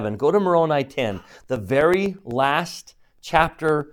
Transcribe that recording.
go to Moroni 10. The very last chapter